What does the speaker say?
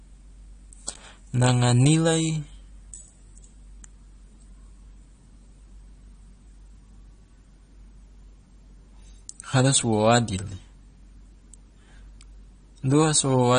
nanga nilai harus wo adil, doa so wo